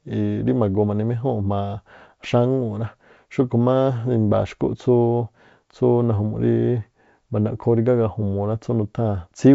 rí ma̱goo ma̱ꞌni jma̱a xáŋúu̱ꞌ rá. Xúꞌkhu̱ má i̱mba̱a̱ xkúꞌ tsúú naju̱mu̱ rí mba̱ndaꞌkhoo ú rigá gaju̱mu̱u̱ an tsú nutháa̱n